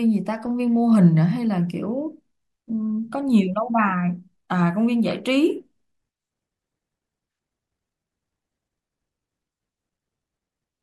viên gì ta công viên mô hình à? hay là kiểu ừm, có nhiều lâu bài à công viên giải trí